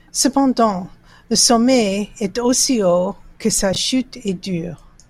Cependant, le sommet est aussi haut que sa chute est dure.